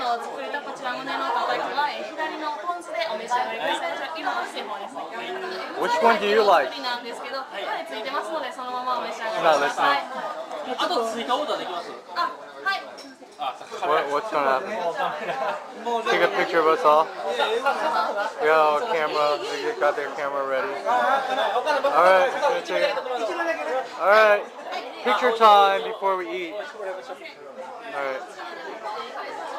の作れたこちら胸のたたきは、え左のポン酢でお召し上がりください。色の薄い方です。Which one do you like? なんですけど、色についてますので、そのままお召し上がりください。と追加オーダーできますあ、はい。Ah, what's gonna happen? Take a picture of us all. Yo, camera. We got their camera ready. Alright, Alright, picture time before we eat.